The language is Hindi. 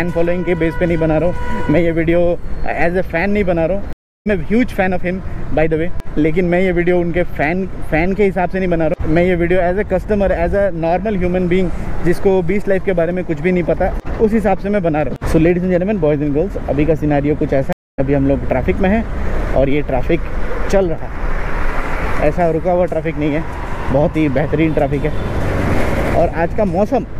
फ़ैन फॉलोइंग के बेस पे नहीं बना रहा हूँ मैं ये वीडियो एज ए फ़ैन नहीं बना रहा हूँ M a huge fan of him by the way लेकिन मैं ये वीडियो उनके फ़ैन फ़ैन के हिसाब से नहीं बना रहा हूँ मैं ये video as a customer as a normal human being जिसको बीच लाइफ के बारे में कुछ भी नहीं पता उस हिसाब से मैं बना रहा हूँ सो लेडीज़ एंड जेनमेन बॉयज़ एंड गर्ल्स अभी का सिनारियो कुछ ऐसा अभी हम लोग ट्रैफिक में हैं और ये ट्रैफिक चल रहा है ऐसा रुका हुआ ट्रैफिक नहीं है बहुत ही बेहतरीन ट्रैफिक है और आज का मौसम